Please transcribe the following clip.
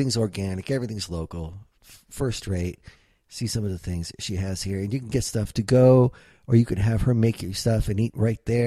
organic, everything's local, first rate. See some of the things she has here. And you can get stuff to go, or you can have her make your stuff and eat right there.